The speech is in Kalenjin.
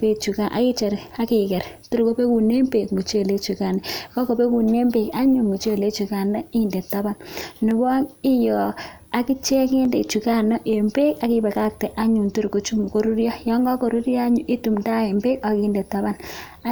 beechukan tor kobekune beek muchelek chukan, kakobekune beek muchelek chekan anyun inde taban. Nebo aeng, iyoo akichek ngendek chekano eng beek aki pakakten anyun tor koruryo, yon kakoruryo anyun idumdaen beek akinde taban